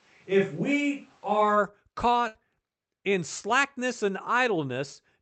if we are caught in slackness and idleness,